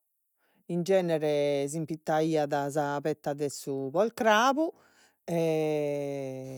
in genere s'impitaiat sa petta de su porcrabu